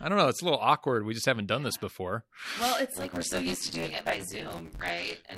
I don't know. It's a little awkward. We just haven't done this before. Well, it's like we're so used to doing it by Zoom, right? And